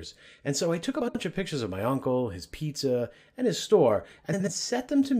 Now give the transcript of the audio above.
and so I took a bunch of pictures of my uncle, his pizza, and his store, and then set them to